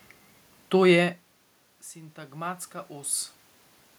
To je sintagmatska os.